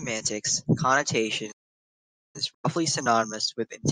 semantics, "connotation" is roughly synonymous with "intension".